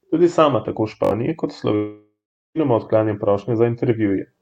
Tudi sama tako v Španiji kot v večinoma odklanjam prošnje za intervjuje.